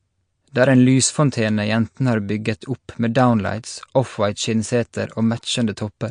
Det er en lysfontene jentene har bygget opp med downlights, offwhite skinnseter og matchende topper.